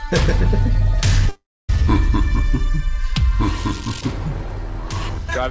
Rush. Drive